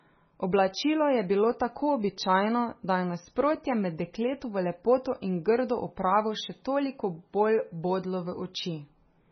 Oblačilo je bilo tako običajno, da je nasprotje med dekletovo lepoto in grdo opravo še toliko bolj bodlo v oči.